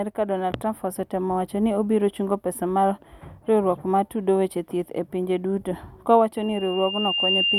Amerika, Donald Trump osetemo wacho ni obiro chungo pesa ma riwruok ma tudo weche thieth e pinje duto , kowacho ni riwruogno konyo